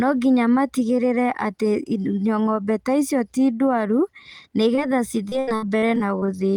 no nginya matigĩrĩre atĩ ng'ombe ta icio ti ndaru, nĩgetha cithiĩ nambere na gũthĩnjwo,